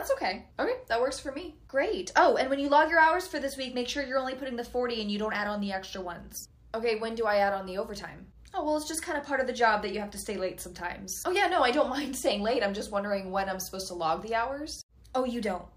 that's okay. Okay, that works for me. Great. Oh, and when you log your hours for this week, make sure you're only putting the 40 and you don't add on the extra ones. Okay, when do I add on the overtime? Oh, well, it's just kind of part of the job that you have to stay late sometimes. Oh yeah, no, I don't mind staying late. I'm just wondering when I'm supposed to log the hours. Oh, you don't?